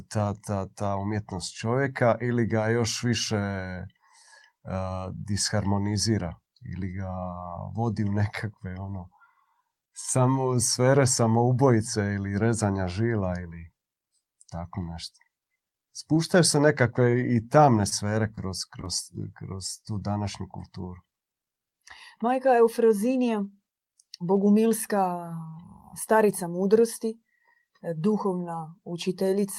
ta, ta, ta umjetnost čovjeka ili ga još više e, disharmonizira ili ga vodi u nekakve ono samo sfere samoubojice ili rezanja žila ili tako nešto. Spuštaju se nekakve i tamne sfere kroz, kroz, kroz tu današnju kulturu. Majka je u Froziniju bogumilska starica mudrosti, duhovna učiteljica